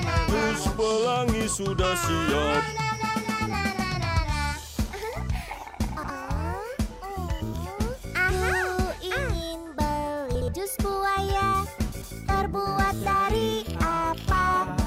Bus pelangi sudah siap Aku ingin beli jus buaya Terbuat dari apa?